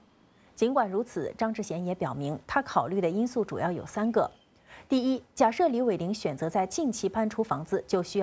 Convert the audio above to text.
尽管如此，张志贤也表明，他考虑的因素主要有三个：第一，假设李伟玲选择在近期搬出房子，就需